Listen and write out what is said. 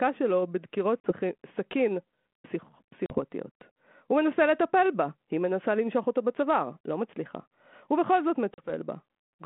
שלו בדקירות סכין, פסיכ, פסיכוטיות. הוא מנסה לטפל בה, היא מנסה לנשוך אותו בצוואר, לא מצליחה. הוא בכל זאת מטפל בה.